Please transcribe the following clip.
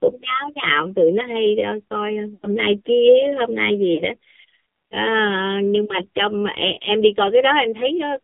cũng nháo nhào tụi nó hay đó, coi hôm nay chia hôm nay gì đó à, nhưng mà trong em, em đi coi cái đó em thấy ờ,